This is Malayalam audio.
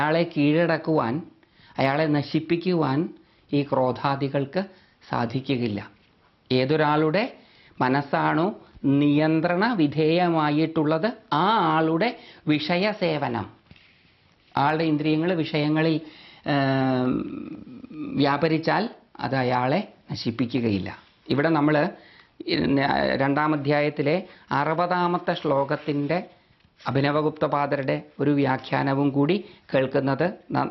അയാളെ കീഴടക്കുവാൻ അയാളെ നശിപ്പിക്കുവാൻ ഈ ക്രോധാദികൾക്ക് സാധിക്കുകയില്ല ഏതൊരാളുടെ മനസ്സാണോ നിയന്ത്രണ വിധേയമായിട്ടുള്ളത് ആ ആളുടെ വിഷയസേവനം ആളുടെ ഇന്ദ്രിയങ്ങൾ വിഷയങ്ങളിൽ വ്യാപരിച്ചാൽ അത് അയാളെ നശിപ്പിക്കുകയില്ല ഇവിടെ നമ്മൾ അധ്യായത്തിലെ അറുപതാമത്തെ ശ്ലോകത്തിൻ്റെ അഭിനവഗുപ്തപാദരുടെ ഒരു വ്യാഖ്യാനവും കൂടി കേൾക്കുന്നത്